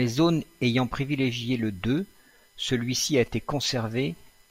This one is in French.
les zones ayant privilégié le deux, celui-ci a été conservé